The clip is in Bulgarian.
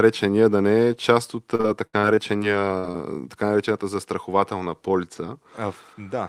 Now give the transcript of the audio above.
наречения, да не е част от така, наречения, така наречената застрахователна полица. А, да,